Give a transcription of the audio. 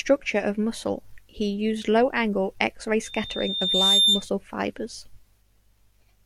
Structure of Muscle, he used low-angle, X-ray scattering of live muscle fibers.